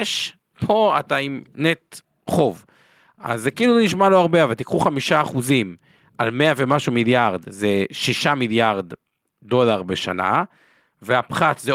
קאש, פה אתה עם נט חוב. אז זה כאילו נשמע לא הרבה, אבל תיקחו חמישה אחוזים על מאה ומשהו מיליארד, זה שישה מיליארד דולר בשנה, והפחת זה